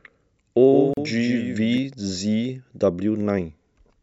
O G V Z W nine